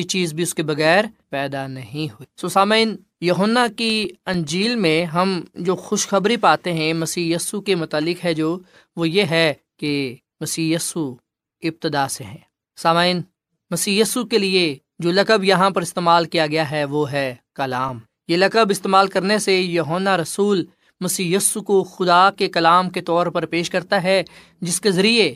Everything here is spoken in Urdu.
چیز بھی اس کے بغیر پیدا نہیں ہوئی سسامین سامعین کی انجیل میں ہم جو خوشخبری پاتے ہیں یسو کے متعلق ہے جو وہ یہ ہے کہ مسی ابتدا سے ہیں سامعین یسو کے لیے جو لقب یہاں پر استعمال کیا گیا ہے وہ ہے کلام یہ لقب استعمال کرنے سے یونا رسول مسیح یسو کو خدا کے کلام کے طور پر پیش کرتا ہے جس کے ذریعے